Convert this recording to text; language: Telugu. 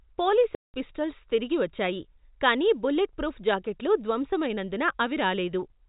పోలీసుల పిస్టల్స్ తిరిగి వచ్చాయి, కానీ బుల్లెట్ ప్రూఫ్ జాకెట్లు ధ్వంసమైనందున అవి రాలేదు.